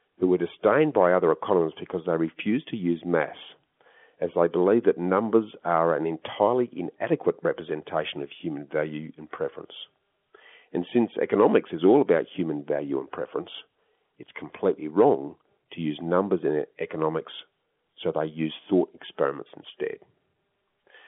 who were disdained by other economists because they refused to use mass, as they believe that numbers are an entirely inadequate representation of human value and preference. And since economics is all about human value and preference, it's completely wrong to use numbers in economics, so they use thought experiments instead.